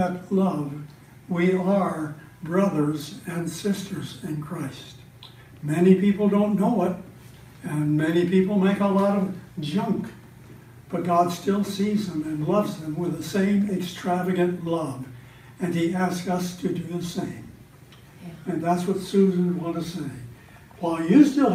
that love, we are brothers and sisters in Christ. Many people don't know it, and many people make a lot of junk, but God still sees them and loves them with the same extravagant love, and He asks us to do the same. Yeah. And that's what Susan wanted to say. While you still